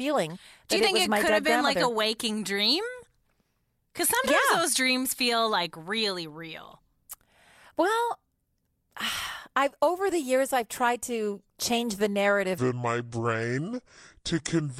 feeling do you think it, it could have been like a waking dream because sometimes yeah. those dreams feel like really real. Well, I've over the years I've tried to change the narrative in my brain to convince